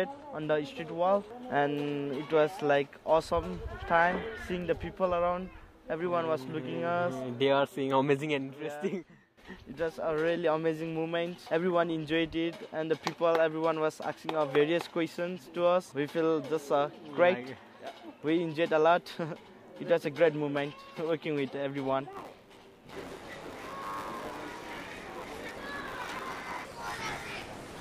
on the street wall, and it was like awesome time seeing the people around. Everyone was looking us. They are seeing amazing and interesting. Yeah it was a really amazing moment everyone enjoyed it and the people everyone was asking our various questions to us we feel just uh, great we enjoyed a lot it was a great moment working with everyone